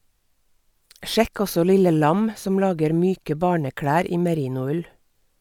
Sjekk også Lille Lam, som lager myke barneklær i merinoull.